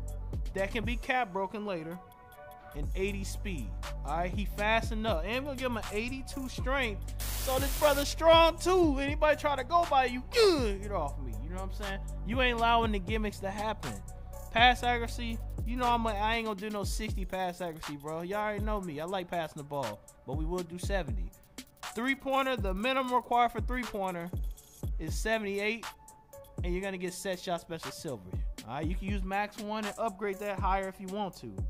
that can be cap broken later and 80 speed. All right, he fast enough. And we'll give him an 82 strength. So this brother's strong too. Anybody try to go by you, get off me. You know what I'm saying? You ain't allowing the gimmicks to happen. Pass accuracy, you know I'm a, I ain't gonna do no 60 pass accuracy, bro. Y'all already know me. I like passing the ball, but we will do 70. Three pointer, the minimum required for three pointer is 78, and you're gonna get set shot special silver. All right, you can use max one and upgrade that higher if you want to.